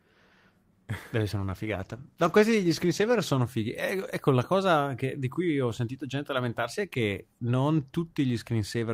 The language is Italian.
Deve essere una figata. No, questi gli screen saver sono fighi. Eh, ecco, la cosa che, di cui ho sentito gente lamentarsi è che non tutti gli screen saver